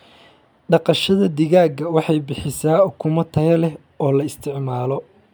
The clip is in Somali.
Dhaqashada digaaga waxay bixisaa ukumo tayo leh oo la isticmaalo.